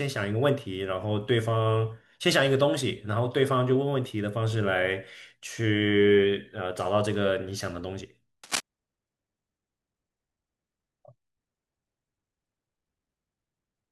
先想一个问题，然后对方先想一个东西，然后对方就问问题的方式来去呃找到这个你想的东西。